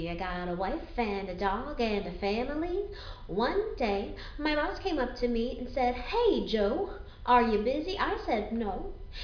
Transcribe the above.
I got a wife and a dog and a family. One day, my boss came up to me and said, Hey, Joe, are you busy? I said no.